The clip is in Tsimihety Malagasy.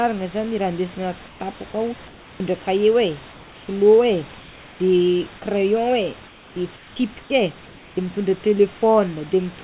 zany raha ndesiny agnaty kitapo akao: mitondra kahoe hoe, stylo hoe, de crayon hoe, de fitsipika e, de mitondra telefôna, de